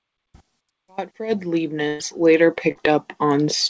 Gottfried Leibniz later picked up on